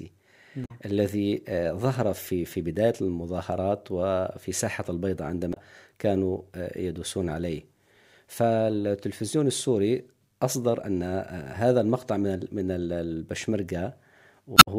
نعم. الذي آه، ظهر في في بداية المظاهرات وفي ساحة البيضاء عندما كانوا يدوسون عليه فالتلفزيون السوري أصدر أن هذا المقطع من من البشمركة وهو